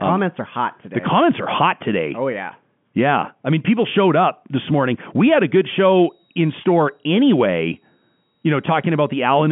Um, comments are hot today. The comments are hot today. Oh yeah, yeah. I mean, people showed up this morning. We had a good show in store anyway you know, talking about the Allan